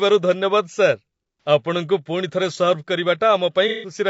ଧନ୍ୟବାଦ, ସାର୍ । ଆପଣଙ୍କୁ ପୁଣିଥରେ ସର୍ଭ କରିବାଟା ଆମ ପାଇଁ ଖୁସିର